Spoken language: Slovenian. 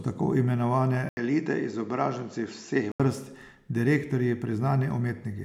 takoimenovane elite, izobraženci vseh vrst, direktorji, priznani umetniki.